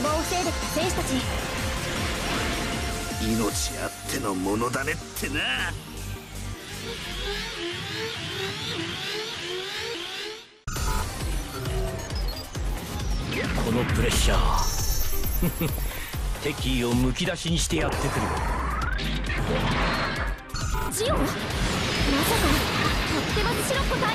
亡を防いできた戦士たち命あってのものだねってなこのプレッシャー 敵意をむき出しにしてやってくるジオンまさかとってますシロッコ隊